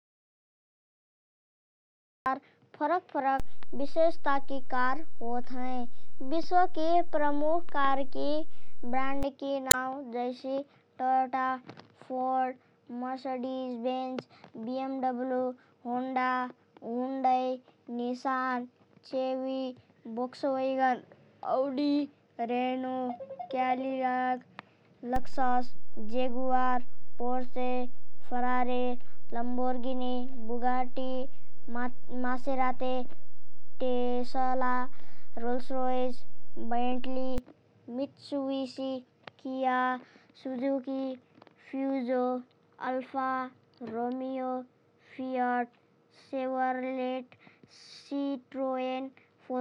होतहएँ फरक फरक विशेषताकी कार होतहएँ । विश्वकी प्रमुख कारकी ब्रान्डकी नावँ जैसि: Toyota, Ford, Mercedes Benz, BMW, Honda, Hyundai, Nissan, Chevy, Volkswagen, Audi, Renault, Cadillac, Lexus, Jaguar, Porsche, Ferrari, Lamborghini, Bugatti, Maserati, Tesla, Rolls Royce, Bentley, Mitsubishi, Kia, Suzuki, Peugeot, Alfa Romeo, Fiat, Chevrolet, Citroen,